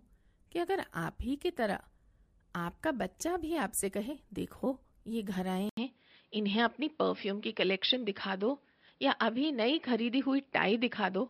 कि अगर आप ही की तरह आपका बच्चा भी आपसे कहे देखो ये घर आए हैं इन्हें अपनी परफ्यूम की कलेक्शन दिखा दो या अभी नई खरीदी हुई टाई दिखा दो